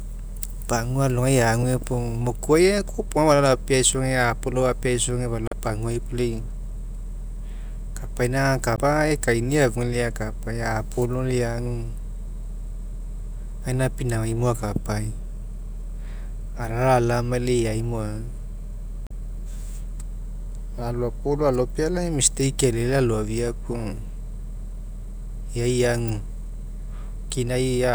Pagua alogai ague puo, mokuai aga kopoga falao fapeaisoge gae a'apolo apeaisoge falao lai paguai puo lai kapaina agakapa aga ekainia afugai lai agakapa a'apolo agu gaina pinaugai mo akapai alalao alamai lai eaimo agu. Aloapolo alopealai aga mistake e'elelai aloafia puo lai e'ai agu kinai